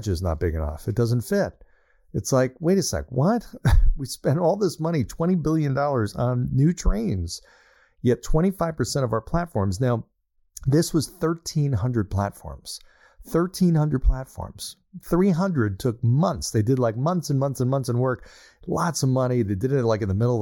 is not big enough. It doesn't fit. It's like, wait a sec, what? we spent all this money, $20 billion on new trains, yet 25% of our platforms. Now, this was 1,300 platforms. 1,300 platforms. 300 took months. They did like months and months and months and work, lots of money. They did it like in the middle